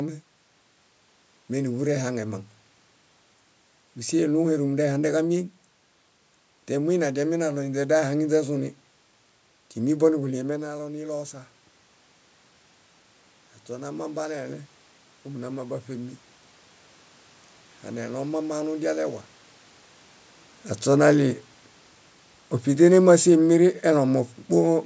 me níḃuree ehaŋemaŋ. Músie iɭũhe húnda ihandeġamieŋ temuine adiaminaɭo ínźe daeehaŋinźezuni, timi bonuḃuliemenalo niloosa. Aśo namambalẽlẽ, ómu namaŋ báṗemi. Hani elõdidialewa, aśoo naɭii oṗiźen émasie mirin elon moṗ-